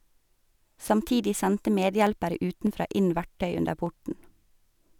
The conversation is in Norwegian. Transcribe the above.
Samtidig sendte medhjelpere utenfra inn verktøy under porten.